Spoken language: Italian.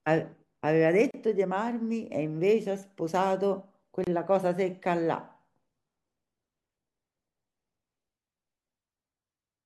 a- aveva detto di amarmi e invece ha sposato quella cosa secca là.